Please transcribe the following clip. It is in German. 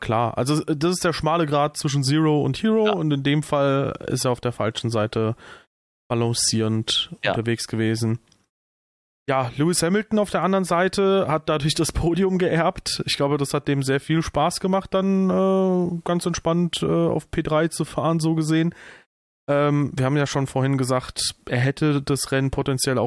klar. Also, äh, das ist der schmale Grad zwischen Zero und Hero ja. und in dem Fall ist er auf der falschen Seite balancierend ja. unterwegs gewesen ja, Lewis Hamilton auf der anderen Seite hat dadurch das Podium geerbt. Ich glaube, das hat dem sehr viel Spaß gemacht, dann äh, ganz entspannt äh, auf P3 zu fahren, so gesehen. Ähm, wir haben ja schon vorhin gesagt, er hätte das Rennen potenziell